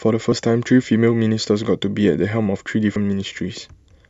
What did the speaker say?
for the first time three female ministers got to be at the helm of three different ministries